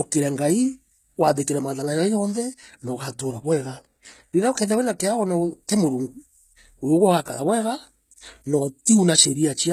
ukire Ngai, waathikire maathana jawe jonthe na ugatura bwega. Riria ukethirwa wina kiao kia Murungu, uugwe ugakara bwega na utiuna sheria cia